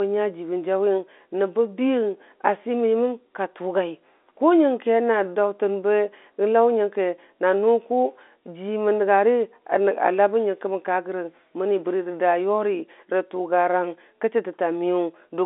bən nya ji bən jaʊwi, nəb ba biyən a swimən yəməm ka tʊgai, kʊ nyənke na daʊtən be nlon nyənke, nanʊ kʊ jii mən nəngan alabə nyənkə mə ka rəgən məri bərə daa yori rə tʊga rang, kə chiitətamiyʊ,